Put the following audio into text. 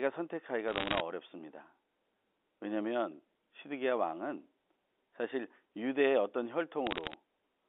선택하기가 너무나 어렵습니다. 왜냐하면 시드기야 왕은 사실 유대의 어떤 혈통으로